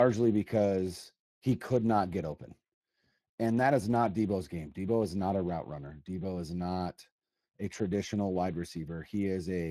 largely because he could not get open. And that is not Deebo's game. Deebo is not a route runner. Deebo is not a traditional wide receiver. He is a